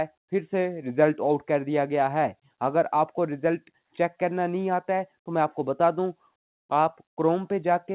फिर से result out कर दिया गया है अगर आपको रिजल्ट चेक करना नहीं आता है तो मैं आपको बता दूं आप क्रोम पे जाके